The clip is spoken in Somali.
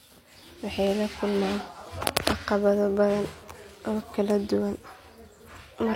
waxey lakulman dhaqamadha badhan oo kala duwan.